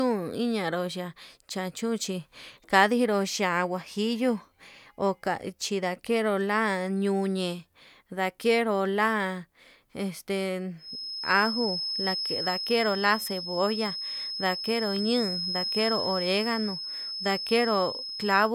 chún iñanro ya'a nachuchi kayinro ya'á huajillo ho chindakero yañun, uñe'e ndakenro la'a este la'a ajo ndakenro la'a cebolla ndakenru ñuu ndakenro oregano, ndakenro clavo